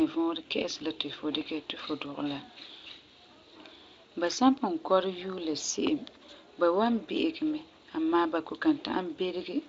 zɛvuurɔ kɛ'ɛsi la ti fu dikɛ yeti fu dugɛ la, bu san pugum kɔrɛ yue la se'em me, ba wan bi'igɛ mɛ amaa ba kɔ'ɔm kan ta'am berege